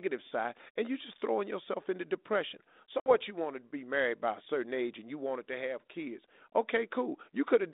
side and you're just throwing yourself into depression. So, what you wanted to be married by a certain age and you wanted to have kids. Okay, cool. You could have